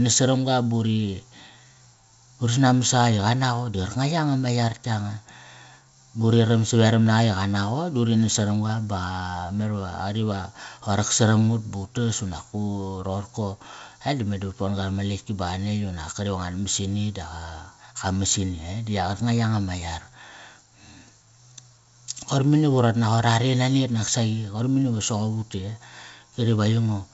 nas saramga ba uri sananbat saqa i qa naqa di qarkanga yanga ma yar yanga. Ba uri ram saveram naqa i qa naqo da uri nas saram ga ba memar i qari va qa rak saram ut ba utas unak u, roqorko. E da me da ut pon ga rama letk ki ba qa netk unak kari va ngat mas ini da qa di mas ini. E di qarkanga yanga ma yar, koir mani va urat naqot are nanet nak saqi. Qoir mani va soqop ut te e? Kari va anigo